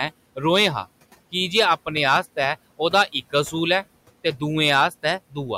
रोहें हा कीजे अपने आस्तै ओह्दा इक असूल ऐ ते दुए आस्तै दूआ